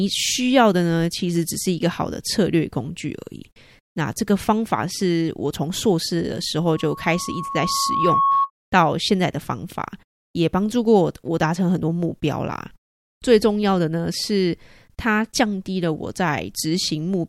需要的呢，其实只是一个好的策略工具而已。那这个方法是我从硕士的时候就开始一直在使用，到现在的方法。也帮助过我，我达成很多目标啦。最重要的呢，是它降低了我在执行目